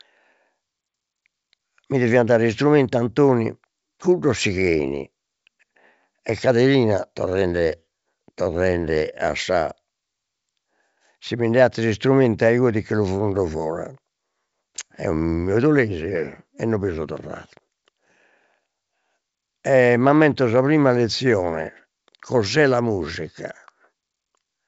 mi ghi si an dadu istrumentu Antoni, cuddos sighein e Caderina torrende torrende a sa, si minde 'attis istrumentu a igue ticche lu frundo fora, eo mi 'odolesi e non bi so torradu e m'ammento sa prima lezione, cos'è la musica,